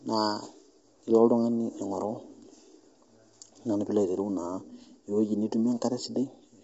naa nilo oltungani aing'oru ajo nanu pilo aitereu naa eweji nilo nitumie enkare sidai